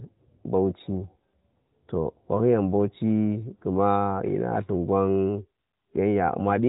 Bauchi to bahyins Bauchi gma ghi naha lthin gwan yan ya u`ma